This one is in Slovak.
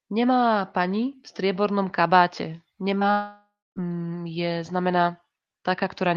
Nemá pani v striebornom kabáte. Nemá mm, je znamená taká, ktorá